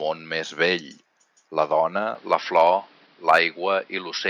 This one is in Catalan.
món més bell: la dona, la flor, l'aigua i l'ocell.